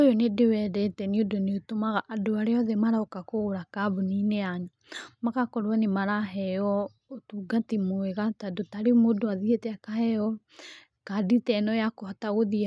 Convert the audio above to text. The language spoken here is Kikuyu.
ũyũ nĩ ndĩwendete nĩ ũndũ nĩ ũtũmaga andũ arĩa othe maroka kũgũra kambuni-inĩ yanyu magakorwo nĩ maraheo ũtungati mwega tondũ ta rĩu mũndũ athiĩte akaheo kandi ta ĩno ya kũhota gũthiĩ